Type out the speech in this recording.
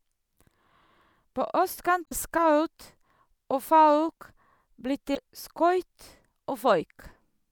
På østkanten "skaut" og "fauk" blitt til "skøyt" og "føyk".